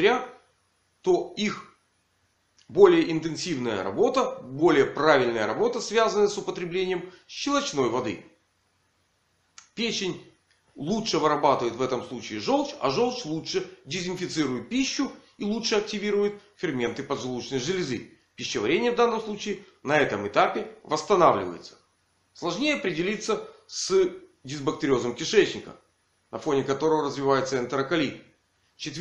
пузыря, то их более интенсивная работа, более правильная работа, связанная с употреблением щелочной воды. Печень лучше вырабатывает в этом случае желчь, а желчь лучше дезинфицирует пищу и лучше активирует ферменты поджелудочной железы. Пищеварение в данном случае на этом этапе восстанавливается. Сложнее определиться с дисбактериозом кишечника, на фоне которого развивается энтероколит.